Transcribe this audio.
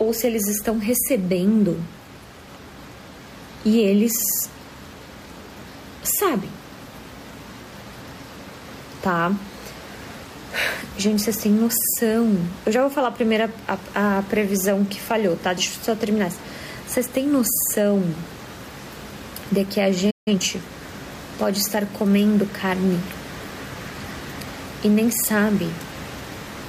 ou se eles estão recebendo e eles sabem. Tá? Gente, vocês têm noção. Eu já vou falar primeiro a, a, a previsão que falhou, tá? Deixa eu só terminar. Vocês têm noção de que a gente pode estar comendo carne e nem sabe.